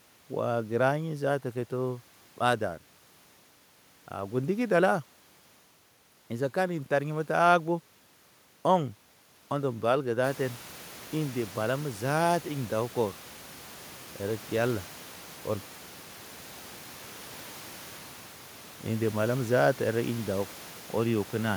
Wa gəra yḭ zaata ke to ɓada. A gundigi dala. Ḭ zakani tar ŋito aago ɔŋ, ɔndə mbalg daten, ḭ de balam zaat ḭ daw kɔr. Erek yala ɔrk. In de malam zaata ere in daw, ɔryo kenan